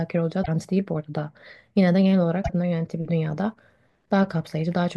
fedakar olacağı garanti değil bu arada. Yine de genel olarak kadına yönetim bir dünyada daha kapsayıcı, daha çok